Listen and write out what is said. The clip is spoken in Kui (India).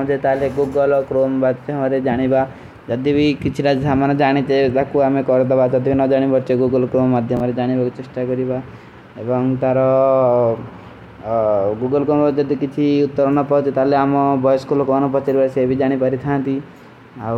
ସେରା ଆତା ହୈ। ଏସଗୀ କାନ କୂରଣ୍ସଯ ପର କ୍ରୋମ ସେ ହୋଜାନେ ସେ ଜାଣିବା। ଏକେ ବିରାମାନ ମେଂ କୈକ ଭୀ ସମାରହଂ ହୈ, ଏବାଂ ତାରେ ଗୁଗଲ କୌମର ଜଦ କିଠୀ ଉତ୍ତରଣ ନା ପଢତେ। ତାଲେ ଆମା ଵାଈସ୍କୁଲ କୋ ଅନୁ ପଚେର ଵରେ ସେଵୀ ଜାନେ ବାରେ ଥାନତୀ ଔର